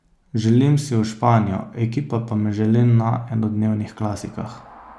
Želim si v Španijo, ekipa pa me želi na enodnevnih klasikah.